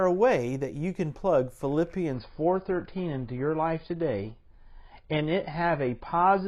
a way that you can plug Philippians 4:13 into your life today and it have a positive